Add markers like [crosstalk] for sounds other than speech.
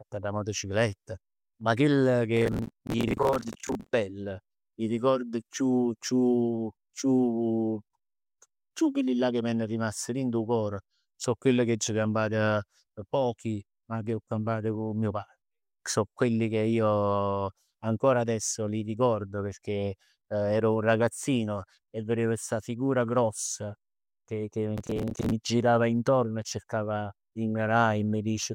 accattat 'a motociclett, ma chell che erano 'e ricord chiù bell, 'e ricord chiù chiù chiù [hesitation] chiù chillillà ch' m'hann rimast dint 'o core so chill ch' aggio campat, pochi, ma che ho campato cu mio padre. So quelli che io, [hesitation] ancora adesso li ricordo perchè ero un ragazzino e verev sta figura grossa, che che mi girava intorno e cercava 'e m' dà e m' dicere